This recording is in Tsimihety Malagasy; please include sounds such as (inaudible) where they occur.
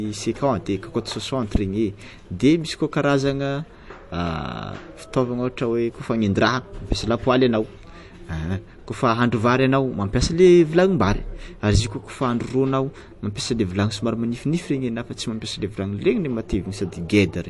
cinquanty, kôkôty soixante regny e, de misy koa karazagna (hesitation) fitôvagna ôhatra hoe kôfa hagnendy raha mampiasa lapoaly anao, hein hein kôfa ahandro vary anao mampiasa le vilagnimbary ary izy koa kôfa hahandro rô enao mampiasa le vilagny somary minififiny regny enao fa tsy mampiasa le vilagny regny le matevina sady ngeda